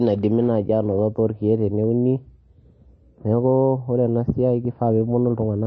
naidimi naaji aanoto torkeek teneuni. Neeku ore ena siai kifaa peeponu iltung'anak